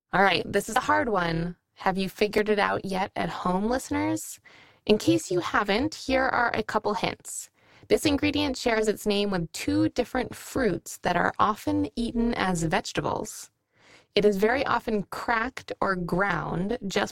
All right, this is a hard one. Have you figured it out yet at home, listeners? In case you haven't, here are a couple hints. This ingredient shares its name with two different fruits that are often eaten as vegetables. It is very often cracked or ground just